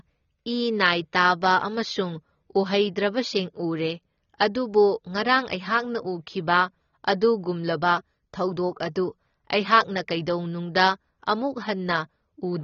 E ꯅꯥꯏ ꯇꯥꯕ ꯑꯃꯁꯨꯡ ꯎꯍꯩꯗ꯭ꯔꯕꯁꯤꯡ ꯎꯔꯦ, ꯑꯗꯨꯕꯨ ꯉꯔꯥꯡ ꯑꯩꯍꯥꯛꯅ ꯎꯈꯤꯕ ꯑꯗꯨꯒꯨꯝꯂꯕ ꯊꯧꯗꯣꯛ ꯑꯗꯨ ꯑꯩꯍꯥꯛꯅ ꯀꯩꯗꯧꯅꯨꯡꯗ ꯑꯃꯨꯛ ꯍꯟꯅ